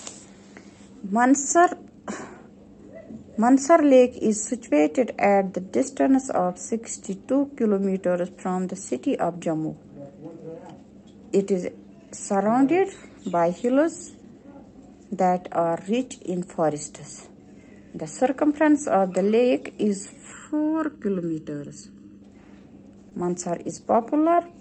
منصر Mansar Lake is situated at the distance of 62 kilometers from the city of Jammu. It is surrounded by hills that are rich in forests. The circumference of the lake is 4 kilometers. Mansar is popular